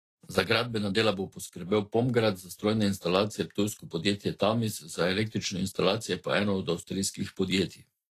Za gradbena dela bo poskrbel Pomgrad, za strojne instalacije ptujsko podjetje Tamis, za električne instalacije pa eno od avstrijskih podjetij.